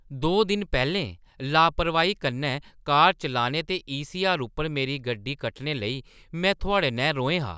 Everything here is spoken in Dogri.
दो दिन पैह्‌लें लापरवाही कन्नै कार चलाने ते ईसीआर उप्पर मेरी गड्डी कट्टने लेई में थुआढ़े नै रोहें हा।